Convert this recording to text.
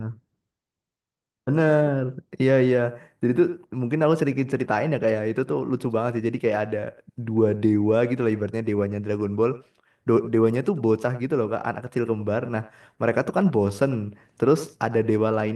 Bener. Iya, iya. Jadi tuh mungkin aku sedikit ceritain ya kayak itu tuh lucu banget sih. Jadi kayak ada dua dewa gitu loh ibaratnya dewanya Dragon Ball. Do- dewanya tuh bocah gitu loh, Kak, anak kecil kembar. Nah, mereka tuh kan bosen. Terus ada dewa lainnya